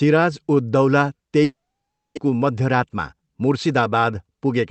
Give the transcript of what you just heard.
सिराज उद दौला तेइस जुनको मध्यरातमा मुर्सिदाबाद पुगेका